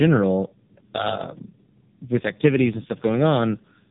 general, uh, with activities and stuff going on,